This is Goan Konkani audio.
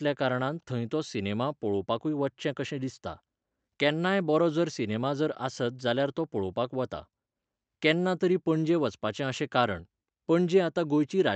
कारणान थंय ते सिनेमा पळोपाकूय वचचें कशें दिसता. केन्नाय बरो जर सिनेमा जर आसत जाल्यार तो पळोपाक वता. केन्ना तरी पणजे वचपाचें अशें कारण. पणजे आतां गोंयची